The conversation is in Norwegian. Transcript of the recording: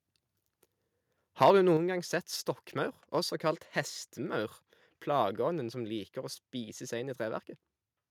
Har du noen gang sett stokkmaur, også kalt hestemaur, plageånden som liker å spise seg inn i treverket?